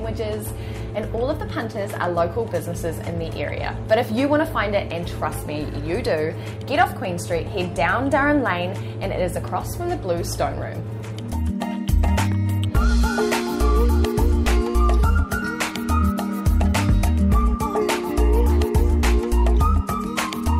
sandwiches, and all of the punters are local businesses in the area. But if you want to find it, and trust me, you do, get off Queen Street, head down Durham Lane, and it is across from the Bluestone Room.